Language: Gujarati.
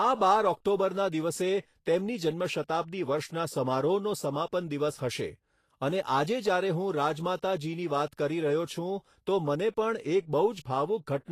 આ બાર ઓક્ટોબરના દિવસે તેમની જન્મ શતાબ્દી વર્ષના સમારોહનો સમાપન દિવસ હશે, અને આજે જ્યારે હું રાજમાતા જીની વાત કરી રહ્યો છુ્ં, તો મને પણ એક બહુ જ ભાવુક ઘટના